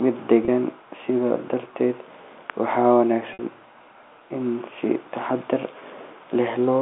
mid deegaan, sidaa darteed waxaa wanaagsan in si taxaddar leh loo